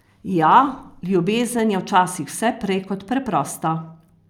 Ja, ljubezen je včasih vse prej kot preprosta!